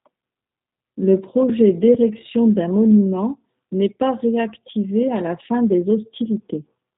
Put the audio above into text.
Le projet d'érection d'un monument n'est pas réactivé à la fin des hostilités.